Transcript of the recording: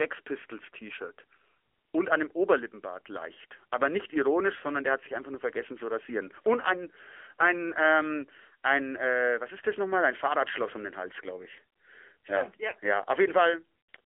Sex Pistols T-Shirt und einem Oberlippenbart leicht. Aber nicht ironisch, sondern der hat sich einfach nur vergessen zu rasieren. Und ein, ein, ähm, ein äh, was ist das nochmal? Ein Fahrradschloss um den Hals, glaube ich. Stimmt, ja. ja. Ja, auf jeden Fall